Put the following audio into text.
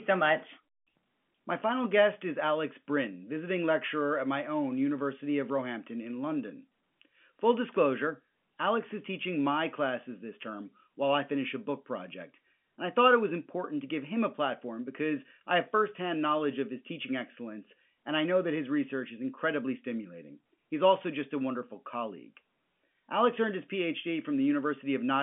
so much my final guest is Alex Bryne, visiting lecturer at my own University of Roehampton in London. Full disclosure, Alex is teaching my classes this term while I finish a book project, and I thought it was important to give him a platform because I have firsthand knowledge of his teaching excellence, and I know that his research is incredibly stimulating. He's also just a wonderful colleague. Alex earned his PhD from the University of